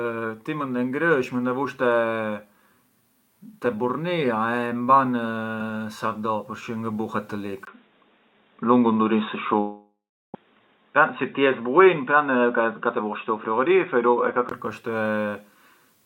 ti mënd e ngrësh, mënd e vush te burnia e t’e mban sa do, përçë ngë bunet i lig, lungu nduris shumë, pran si ti e zbëllin, pran ka t’e vush te u frigoriferu, e ka kërkosh të